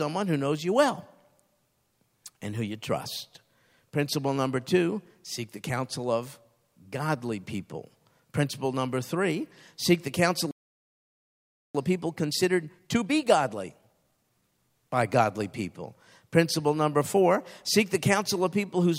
someone who knows you well and who you trust. Principle number two seek the counsel of godly people. Principle number three seek the counsel of people considered to be godly by godly people. Principle number four seek the counsel of people whose